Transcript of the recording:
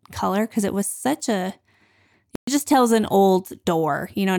color because it was such a you just tell it's an old door. You know what